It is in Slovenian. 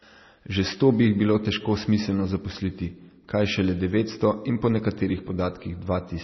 Že sto bi jih bilo težko smiselno zaposliti, kaj šele devetsto in po nekaterih podatkih dva